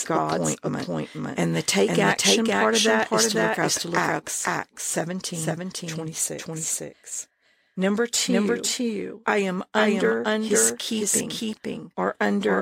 God's appointment. And the take action part of that is to look up Acts 17 26. Number two, I am under his keeping or